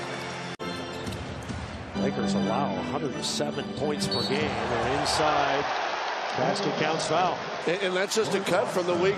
Lakers allow 107 points per game. They're inside. Basket counts foul. And, and that's just a cut from the weak